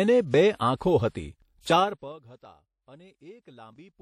એને બે આંખો હતી, ચાર પગ હતા, અને એક લાંબી